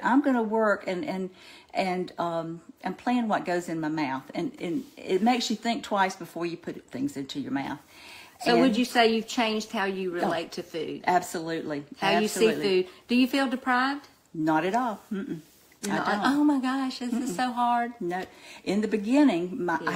I'm going to work and and and um and plan what goes in my mouth, and and it makes you think twice before you put things into your mouth. So and, would you say you've changed how you oh, relate oh, to food? Absolutely. How absolutely. you see food? Do you feel deprived? Not at all. Mm -mm. I don't. oh my gosh, this Mm-mm. is so hard. No, in the beginning, my, yeah. I